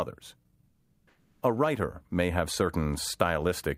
others. A writer may have certain stylistic